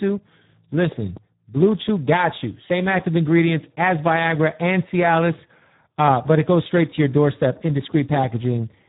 to. Listen, BlueChew got you. Same active ingredients as Viagra and Cialis, uh, but it goes straight to your doorstep in discreet packaging.